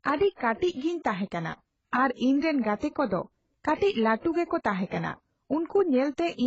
ᱟᱹᱰᱤ ᱠᱟᱴᱤᱡ ᱜᱮᱧ ᱛᱟᱦᱮᱸ ᱠᱟᱱᱟ ᱟᱨ ᱤᱧ ᱨᱮᱱ ᱜᱟᱛᱮ ᱠᱚᱫᱚ ᱠᱟᱴᱤᱪ ᱞᱟᱹᱴᱩ ᱜᱮᱠᱚ ᱛᱟᱦᱮᱸ ᱠᱟᱱᱟ ᱩᱱᱠᱩ ᱧᱮᱞ ᱛᱮ